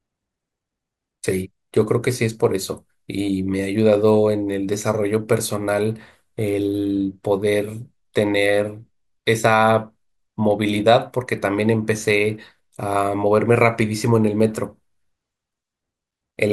Sí, yo creo que sí es por eso. Y me ha ayudado en el desarrollo personal el poder tener esa movilidad, porque también empecé a moverme rapidísimo en el metro. el